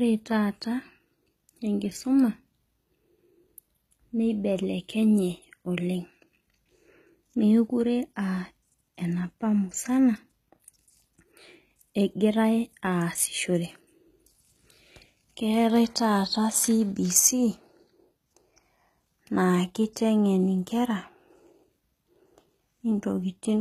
Ore taata enkisuma nibelekenye oleng. Mekure ah enapa musana egirae asishore keataae taata CBC naa kitengen inkera intokitin